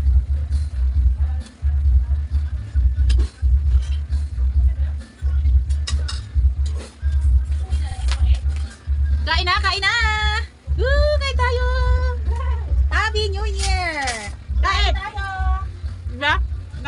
Kain na, kain na! Woo! Kain tayo! Happy New Year! Kain! Diba?